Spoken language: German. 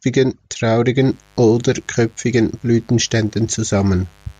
rispigen, traubigen oder kopfigen Blütenständen zusammen.